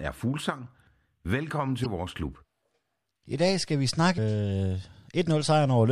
er Fuglsang. Velkommen til vores klub. I dag skal vi snakke øh, 1-0-sejren over